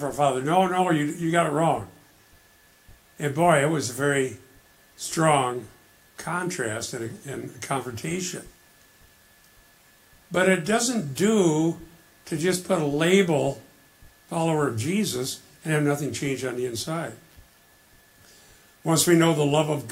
for a father. No, no, you, you got it wrong. And boy, it was very strong contrast and, and confrontation. But it doesn't do to just put a label, follower of Jesus, and have nothing change on the inside. Once we know the love of